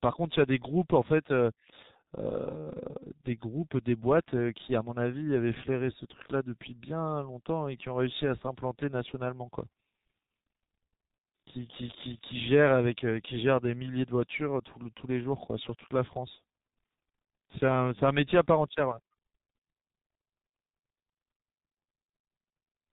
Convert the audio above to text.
Par contre, il y a des groupes, en fait, euh, euh, des groupes, des boîtes euh, qui, à mon avis, avaient flairé ce truc-là depuis bien longtemps et qui ont réussi à s'implanter nationalement, quoi. qui, qui, qui, qui gère avec, euh, qui gère des milliers de voitures tout le- tous les jours, quoi, sur toute la France. C'est un, c'est un métier à part entière. Ouais.